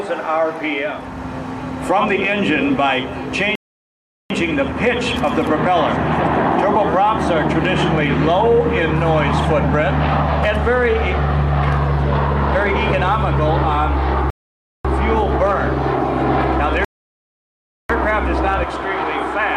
RPM from the engine by changing the pitch of the propeller. Turboprops are traditionally low in noise footprint and very, very economical on fuel burn. Now the aircraft is not extremely fast